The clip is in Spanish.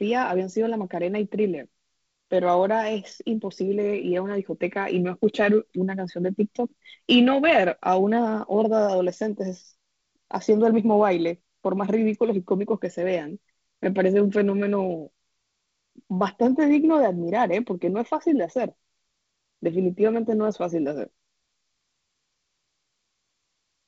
habían sido La Macarena y Thriller, pero ahora es imposible ir a una discoteca y no escuchar una canción de TikTok y no ver a una horda de adolescentes haciendo el mismo baile, por más ridículos y cómicos que se vean. Me parece un fenómeno bastante digno de admirar, ¿eh? Porque no es fácil de hacer, definitivamente no es fácil de hacer.